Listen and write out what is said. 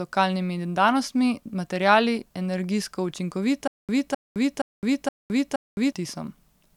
z lokalnimi danostmi, materiali, energijsko učinkovita, odtisom.